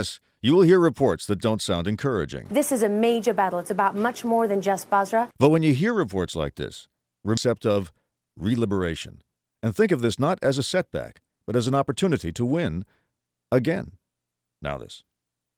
you will hear reports that don't sound encouraging. This is a major battle. It's about much more than just Basra. But when you hear reports like this, Remember concept of reliberation and think of this not as a setback, but as an opportunity to win again. Now, this.